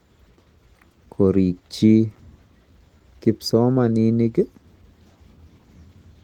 korikchi kipsomaninik